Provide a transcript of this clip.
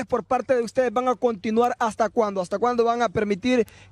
por parte de ustedes van a continuar hasta cuándo? ¿Hasta cuándo van a permitir que